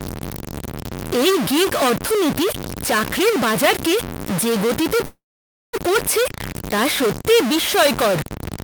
এই গিগ অর্থনীতি চাকরির বাজারকে যে গতিতে করছে তা সত্যিই বিস্ময়কর।